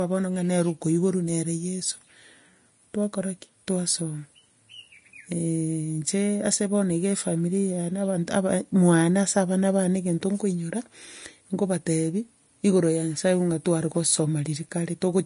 bono nere okoiborwa, nere yeso, twakora ki? Twasoma inche ase bono iga efamiri yaane aba- e- abanto aba, mwane ase abana bane egento nkoinyora, nkobatebia igoro ya nyasaye ng'a tware kosoma riria kare